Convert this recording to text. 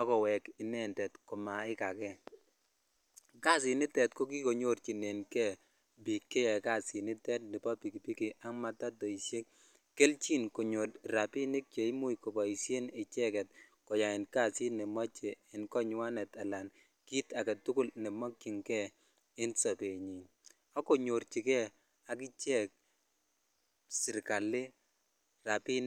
ak kowek inendet komaikake, kasinitet ko kikonyorchineng'e biik cheyoe kasinitet nebo pikipiki ak matatoishek kelchin konyor rabinik cheimuche koboishen icheket koyaen kasit nemoche en konywanet alaan kiit aketukul nemokying'e en sobenyin ak konyorchike akichek sirikali rabinik